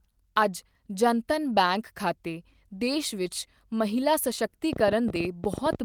ਅੱਜ ਜਨਧਨ ਬੈਂਕ ਖਾਤੇ ਦੇਸ਼ ਵਿੱਚ ਮਹਿਲਾ ਸਸ਼ਕਤੀਕਰਣ ਦੇ ਬਹੁਤ